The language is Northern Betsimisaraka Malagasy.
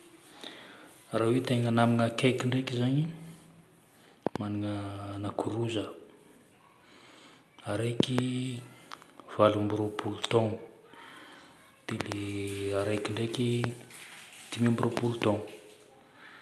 Raha hoe tegna namagna akaiky ndraiky zagny: magnana anankiroa za. Araiky valo amby roapolo taogno, dia ilay araiky ndraiky dimy amby roapolo taogno.